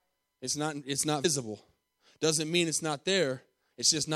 It's not it's not visible. Doesn't mean it's not there. It's just